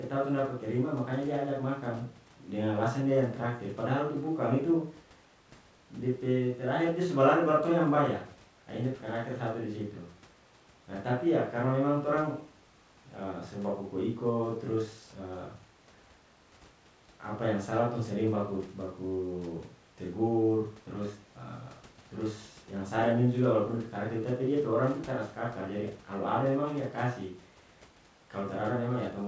tau tong dapa kiriman makanya dia ajak makan dengan alasan dia yang traktir padahal tu bukang itu dia pe terahir dia so bawa lari baru tong yang bayar ah ini dia pe karakter atu disitu nah tapi yah karena memang torang ya so baku iko-iko trus apa yang salah tong sering baku- baku tegur trus trus yang sadam ini juga walaupun dia pe karakter itu tapi dia pe orang itu tara skakar jadi kalu ada memang dia kasih kalu tarada memang yah tong